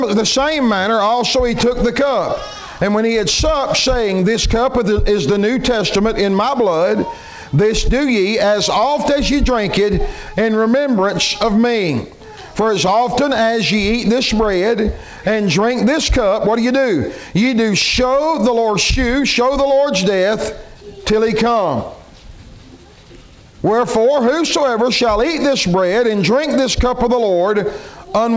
the same manner, also he took the cup. And when he had supped, saying, This cup is the New Testament in my blood. This do ye as oft as ye drink it in remembrance of me. For as often as ye eat this bread and drink this cup, what do you do? Ye do show the Lord's shoe, show the Lord's death till he come. Wherefore, whosoever shall eat this bread and drink this cup of the Lord